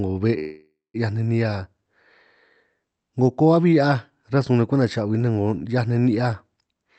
'ngo be', 'hiaj nej nihia 'ngo ko'o a'bi 'hia'aj, ránj sun nej kwenta cha'hui nej 'ngo 'hiaj nej, ni'hiaj